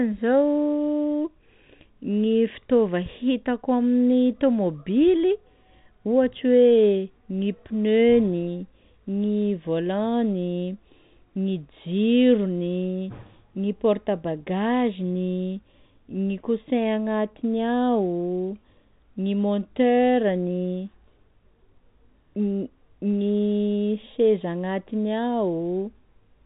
zao gny fitaova hitako amin'ny tômbôbily: ohatsy hoe gny pneuny, gny volant-ny, gny jirony, gny porte-bagages-ny, gny coussin agnatiny ao, gny moterany, n- gny seza agnatiny ao.